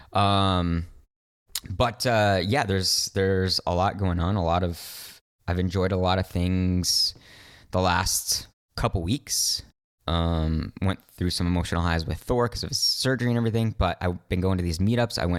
Um, but uh, yeah, there's there's a lot going on. A lot of I've enjoyed a lot of things the last couple weeks. Um, went through some emotional highs with Thor because of his surgery and everything, but I've been going to these meetups. I went